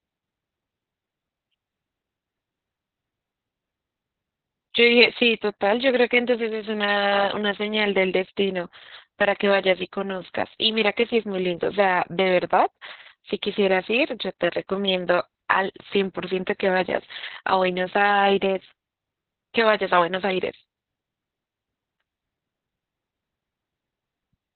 Yo dije, sí, total, yo creo que entonces es una, una señal del destino para que vayas y conozcas. Y mira que sí es muy lindo, o sea, de verdad, si quisieras ir, yo te recomiendo al 100% que vayas a Buenos Aires, que vayas a Buenos Aires.